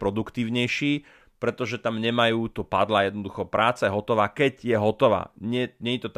produktívnejší, pretože tam nemajú to padla jednoducho práca je hotová, keď je hotová. Nie, nie je to